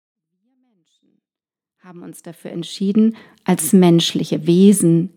wir Menschen haben uns dafür entschieden, als menschliche Wesen